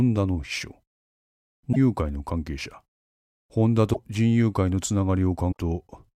ダの秘書鍋友会の関係者。本田と人友会のつながりを考と、